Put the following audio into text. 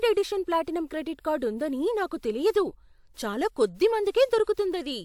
Edition platinum credit card ఉందని నాకు తెలియదు. చాలా కొద్ది మందికే దొరుకుతుందది.